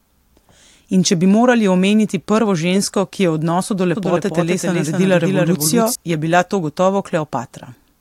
In če bi morali omeniti prvo žensko, ki je v odnosu do lepote telesa naredila revolucijo, je bila to gotovo Kleopatra.